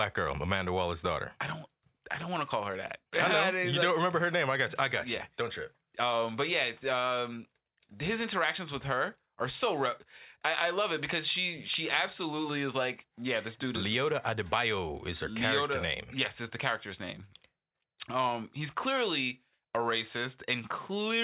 black girl, Amanda Waller's daughter. I don't. I don't want to call her that. I know. you like, don't remember her name. I got you. I got you. Yeah. Don't trip. Um, but yeah, um, his interactions with her are so. Re- I, I love it because she she absolutely is like, yeah, this dude is. Leota Adebayo is her Leota, character name. Yes, it's the character's name. Um, he's clearly a racist and clearly